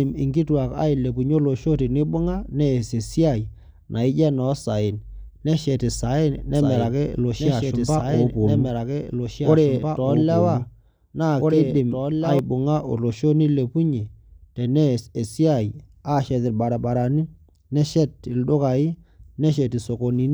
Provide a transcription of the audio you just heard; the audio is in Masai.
inkituak ailepunye olosho teneibunga neas esiai naijo ena osaen neshet saen nemiraki loshi ashumba opuoni ore to lewa nakidimbaibunga olosho nilepunye teneas esiai ashet irbaribarani neshet ldukai, neshet isokonini